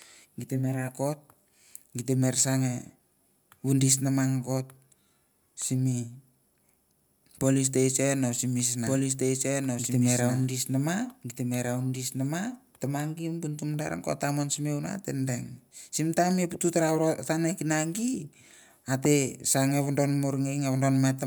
Gi te me rakot git ter sa nge vundis nama nokot simi police station o si misna, git te me ra vundis nama, tama gi bu ntu madar nokot amon simi vono ate dedeng, sim taim mi putu tara voratan e kina gi, ate sa nge